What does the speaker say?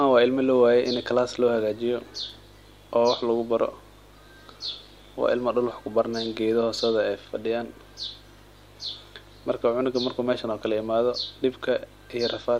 wa ilmo loo wayey ini [cd]class lohagajiyo oo wax lagu baro, wa ilmo dul wax kubarayan, gedho hostodha ayay fafadiyan, marka cunuga marku meshan okale imado dibka iyo rafadka